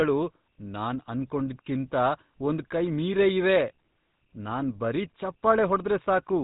ನಾನ್ ಅನ್ಕೊಂಡಿದ್ಕಿಂತ ಒಂದ್ ಕೈ ಮೀರೇ ಇವೆ. ನಾನ್ ಬರೀ ಚಪ್ಪಾಳೆ ಹೊಡ್ದ್ರೆ ಸಾಕು,